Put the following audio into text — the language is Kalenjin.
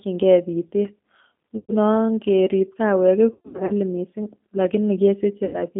mokyingei biter, ngunon keerib kaawek komakali missing lakini kesiche rabinik